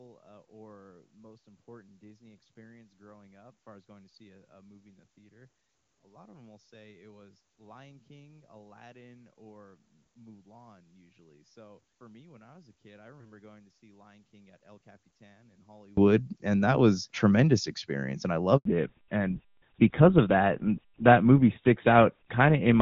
uh, or most important Disney experience growing up, as far as going to see a, a movie in the theater a lot of them will say it was Lion King, Aladdin, or Mulan, usually. So for me, when I was a kid, I remember going to see Lion King at El Capitan in Hollywood, and that was tremendous experience, and I loved it. And because of that, that movie sticks out kind of in